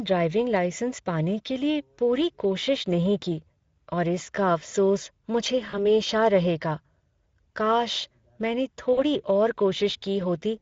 Driving licence पाने के लिए पूरी कोशिश नहीं की और इसका अफसोस मुझे हमेशा रहेगा। काश मैंने थोड़ी और कोशिश की होती